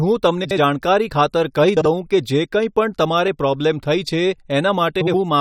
હું તમને જાણકારી ખાતર કહી દઉં કે જે કંઈ પણ તમારે પ્રોબ્લમ થઈ છે એના માટે હું